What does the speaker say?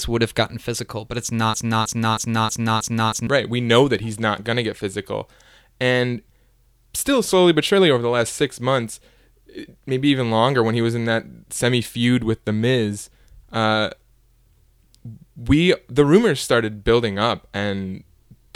would have gotten physical, but it's not Right, we know that he's not going to get physical, and still slowly but surely over the last six months, maybe even longer, when he was in that semi feud with the Miz. Uh, we the rumors started building up and